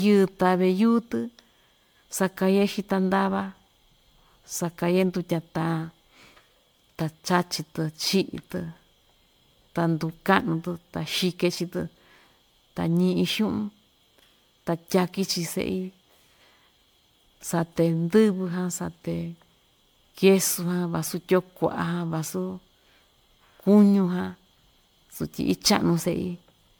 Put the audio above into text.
yɨɨ tave yuú‑tɨ sakaye xita ndava sakaye ndutya tan ta chachi‑tɨ chi'i‑tɨ ta nduka'nu‑tɨ ta xike chii‑tɨ ta ñi'i xu'un ta tyakí chi se'i sate ndɨ́vɨ jan sate kesu jan vasu tyoo kua'a jan vasu kuñú jan sutyi icha'nu se'í.